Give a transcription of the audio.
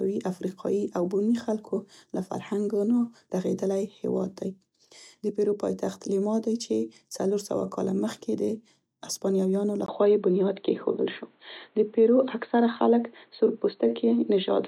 افریقايي او بومي خلکو له فرهنګونو رغیدلی هیواد دی. د پیرو پایتخت لیما دی چې څلور سوه کاله مخکې د اسپانیاویانو لخوا یې بنیاد کیښودل شو. د پیرو اکثره خلک سورپوستکي نژاد